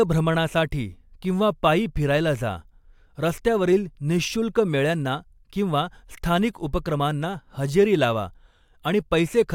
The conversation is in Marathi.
पदभ्रमणासाठी किंवा पायी फिरायला जा, रस्त्यावरील निःशुल्क मेळ्यांना किंवा स्थानिक उपक्रमांना हजेरी लावा आणि पैसे